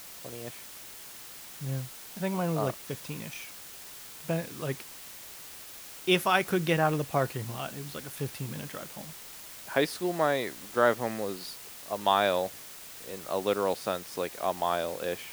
20 ish. Yeah. I think mine was uh, like 15 ish. Like, if I could get out of the parking lot, it was like a 15 minute drive home. High school, my drive home was a mile in a literal sense, like a mile ish,